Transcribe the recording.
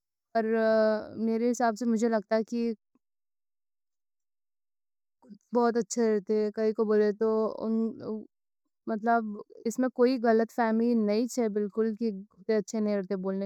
پر میرے ساب سے۔ لگتا کہ کتے بہت اچھے رہتے کائیں کوں بولے تو اس میں کوئی غلط فہمی۔ نہیں ہے بالکل کہ کتے اچھے نہیں رہتے بولنے